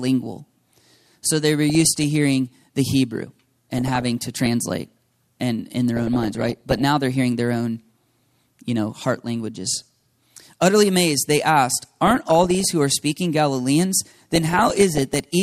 trilingual. So they were used to hearing the Hebrew and having to translate and in their own minds, right? But now they're hearing their own, you know, heart languages Utterly amazed, they asked, Aren't all these who are speaking Galileans? Then how is it that each